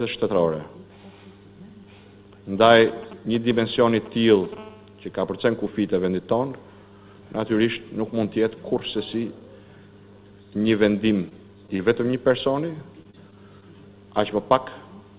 shtetërore ndaj një dimensionit tjilë që ka përcen kufit e vendit tonë, natyrisht nuk mund tjetë kur si një vendim i vetëm një personi, aqë më pak